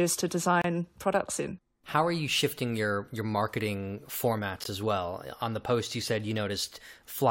to design products in. How are you shifting your your marketing formats as well? On the post, you said you noticed